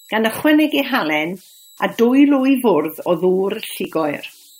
gan ychwanegu halen, a dwy lwy fwrdd o ddŵr llugoer.